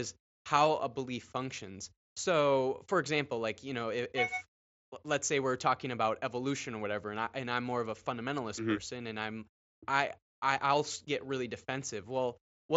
is how a belief functions. So, for example, like, you know, if, if let's say we're talking about evolution or whatever, and, I, and I'm more of a fundamentalist mm-hmm. person and I'm, I, I, I'll get really defensive. Well,